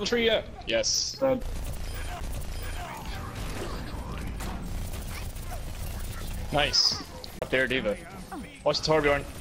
three yet. Yes. Dead. Nice. up there, D.Va. Watch the Torbjorn.